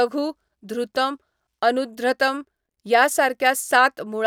लघु, धृतम्, अनुध्र्तम ह्या सारक्या सात